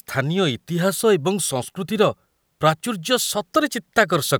ସ୍ଥାନୀୟ ଇତିହାସ ଏବଂ ସଂସ୍କୃତିର ପ୍ରାଚୁର୍ଯ୍ୟ ସତରେ ଚିତ୍ତାକର୍ଷକ!